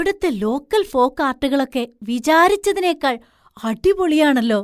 ഇവിടുത്തെ ലോക്കൽ ഫോക്ആര്‍ട്ടുകളൊക്കെ വിചാരിച്ചതിനേക്കാൾ അടിപൊളിയാണല്ലോ!